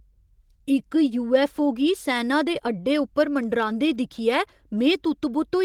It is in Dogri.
इक यूऐफ्फओ गी सैना दे अड्डे उप्पर मंडरांदे दिक्खियै में तुत्त बुत्त